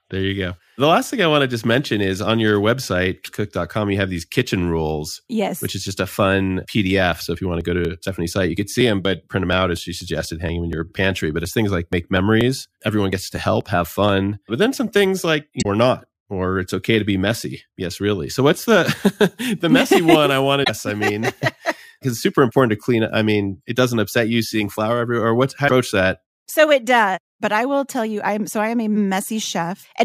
there you go. The last thing I want to just mention is on your website kiddoscook.com you have these kitchen rules. Yes, which is just a fun PDF. So if you want to go to Stephanie's site, you could see them, but print them out as she suggested, hang them in your pantry. But it's things like make memories. Everyone gets to help, have fun. But then some things like you or not or it's okay to be messy. Yes, really. So what's the the messy one I wanted address? I mean, because it's super important to clean. I mean, it doesn't upset you seeing flour everywhere. Or what's how approach that? So it does. But I will tell you, I'm so I am a messy chef, and